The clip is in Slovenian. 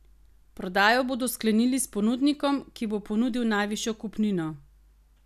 Prodajo bodo sklenili s ponudnikom, ki bo ponudil najvišjo kupnino.